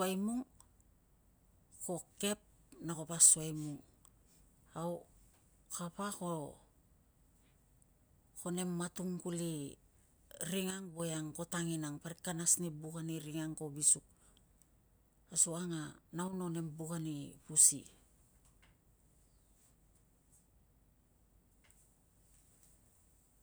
mung ko kep na kapo asuai mung. Au kapa ko nem matung kuli ring an voiang ko tanginang parik ka nas ni buk ani ring ang ko visuk, asukang a nau no nem buk ani pusi.